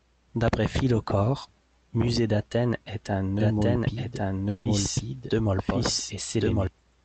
D’après Philochore, Musée d'Athènes est un Eumolpide, fils d'Eumolpos et Séléné.